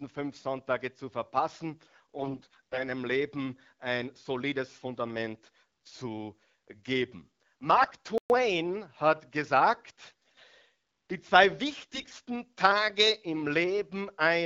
fünf Sonntage zu verpassen und deinem Leben ein solides Fundament zu geben. Mark Twain hat gesagt, die zwei wichtigsten Tage im Leben